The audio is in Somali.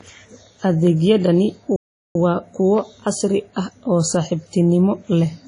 Adeegyadani waa kuwo casri ah oo saaxiibtinimo leh.